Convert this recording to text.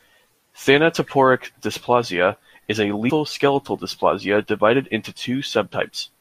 Thanatophoric dysplasia is a lethal skeletal dysplasia divided into two subtypes.